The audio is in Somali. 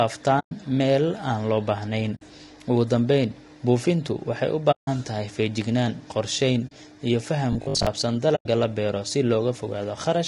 faaftaan meel aan loo baahnayn. Ugu dambeyn, buufintu waxay u baahan tahay feejignaan, qorsheyn, iyo faham ku saabsan dalagga la beero si looga fogaado kharash